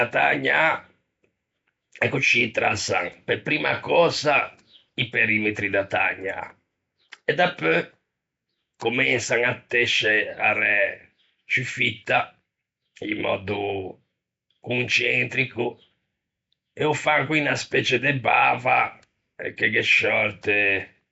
tägnâ e coscì trassan pe primma cösa i perimetri da tägnâ, e dapeu comensan à tesce a ræ ciù fitta, in mòddo concentrico, e ô fan conn unna specie de bava che ghe sciòrte